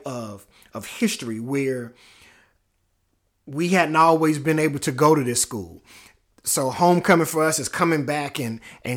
of of history where we hadn't always been able to go to this school. So homecoming for us is coming back and and